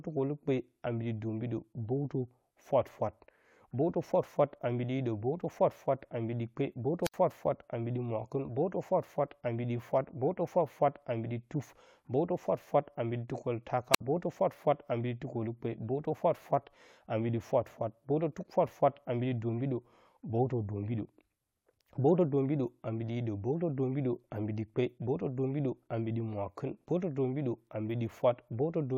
tukolukpe a mbɨɗɨ dombiɗə, bəwtə fwafwat. Bəwtə fwafwat a mbɨɗipus hiɗə, bəwtə fwafwat a mbɨɗɨ kpei bəwtə fwafwat a mbɨɗɨ mwakɨn, bəwtə fwafwat a mbɨɗɨ fwat, bəwtə fwafwat a mbɨɗɨ tuf, bəwtə fwafwat a mbiɗɨ tuf, bəwtə bəwtə fwafwat a mbiɗi tukalukpe, bəwtə fwafwat a mbiɗi fwafwat, kəntə fwafwat a mbiɗi dombiɗə. k bəwtə